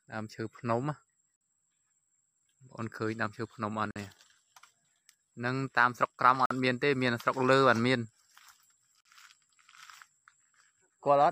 ដើមឈើភ្នំបងឃើញដើមឈើភ្នំអត់នេះនឹងតាមស្រុកក្រំអត់មានទេ មាន ស្រុកលើអត់មានស្គាល់អ